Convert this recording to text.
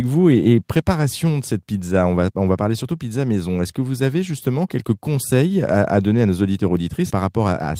vous et, préparation de cette pizza. On va, on va parler surtout pizza maison. Est-ce que vous avez justement quelques conseils à, donner à nos auditeurs auditrices par rapport à,